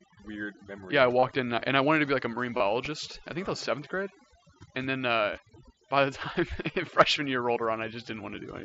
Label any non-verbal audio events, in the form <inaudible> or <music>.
weird memory. Yeah, I walked in and I wanted to be like a marine biologist. I think oh. that was seventh grade, and then uh, by the time <laughs> freshman year rolled around, I just didn't want to do